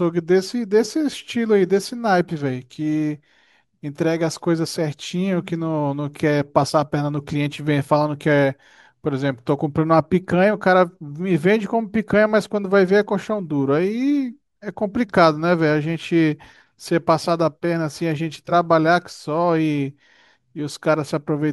açougue desse, desse estilo aí, desse naipe, velho, que entrega as coisas certinho, que não, não quer passar a perna no cliente, vem falando que é, por exemplo, tô comprando uma picanha, o cara me vende como picanha, mas quando vai ver é colchão duro. Aí é complicado, né, velho? A gente ser passado a perna assim, a gente trabalhar que só e E os caras se aproveitar